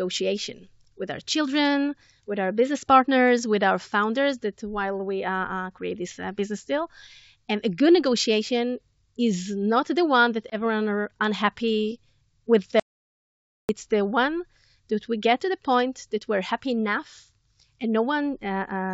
negotiation with our children, with our business partners, with our founders. That while we uh, create this business deal, and a good negotiation is not the one that everyone are unhappy with their It's the one that we get to the point that we're happy enough and no one uh, uh,